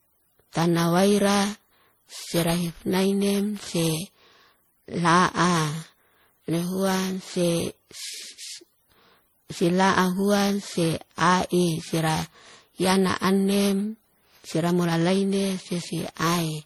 Tana waira, sirahif nainem, si la'a lihuwan, si si la'an huwan, si a'i, sira yana anem, sira mulalaine, si si a'i.